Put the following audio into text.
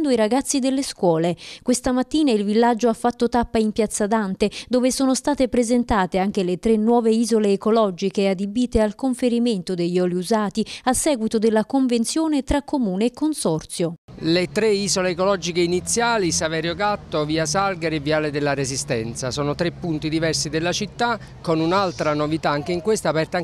i ragazzi delle scuole. Questa mattina il villaggio ha fatto tappa in Piazza Dante dove sono state presentate anche le tre nuove isole ecologiche adibite al conferimento degli oli usati a seguito della convenzione tra comune e consorzio le tre isole ecologiche iniziali, Saverio Gatto, Via Salgari e Viale della Resistenza. Sono tre punti diversi della città con un'altra novità, anche in questa aperta